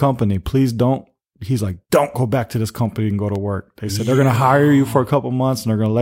company. Please don't he's like, don't go back to this company and go to work. They said yeah. they're going to hire you for a couple months and they're going to